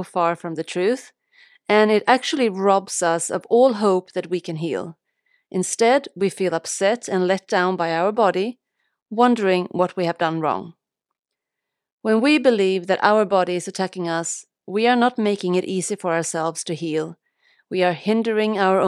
far from the truth, and it actually robs us of all hope that we can heal. Instead, we feel upset and let down by our body, wondering what we have done wrong. When we believe that our body is attacking us, we are not making it easy for ourselves to heal. We are hindering our